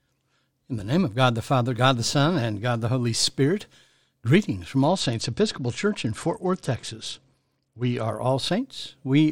In the name of God the Father, God the Son, and God the Holy Spirit, greetings from All Saints Episcopal Church in Fort Worth, Texas. We are All Saints. We